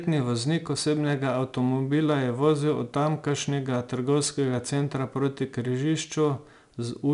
voznik osebnega avtomobila je vozil od tamkajšnjega trgovskega centra proti križišču z